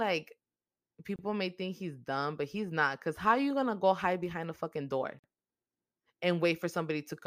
like people may think he's dumb, but he's not. Cause how are you gonna go hide behind a fucking door and wait for somebody to